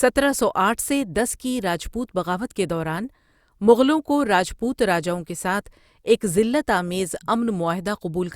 سترہ سو آٹھ سے دس کی راجپوت بغاوت کے دوران، مغلوں کو راجپوت راجاوؑں کے ساتھ ایک ذلت آمیز امن معاہدہ قبول